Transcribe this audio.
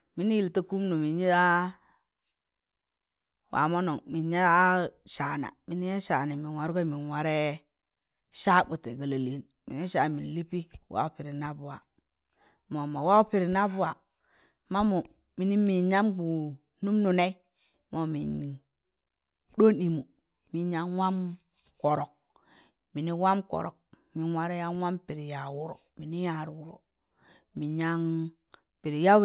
Mịnị ịl ta kụmnụ mịnị yaa wamọnọn mịn yaa saana mịnị yaa saanị mịn wargọị mịn warẹ sabụtẹ ga lalịịn, mịnị saa mịn lịị pị waụ pịdị nab wa ma waụ pịdị nabwa mammụ mịnịm mịn yamgụ nụm nụnẹị mọ mịn ɗọọn ịmụ mịn yaan wam kọrọk mịnị waam kọrọk mịnị waam kọrọk mịn yaan waam pịdị yaịz wụdọ mịnị yad wụdọ mịn yaan pịdị ya